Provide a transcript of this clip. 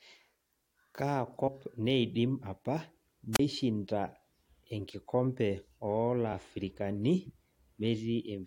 Kaakop neidim apa neishinda enkikombe ooolafirikani metii